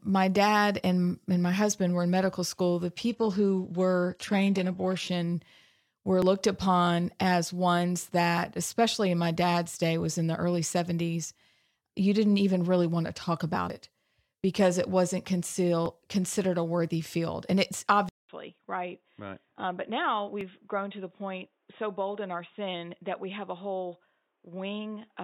my dad and, and my husband were in medical school, the people who were trained in abortion were looked upon as ones that, especially in my dad's day, was in the early 70s, you didn't even really want to talk about it because it wasn't conceal, considered a worthy field. And it's obviously, right? Right. Um, but now we've grown to the point so bold in our sin that we have a whole wing, uh,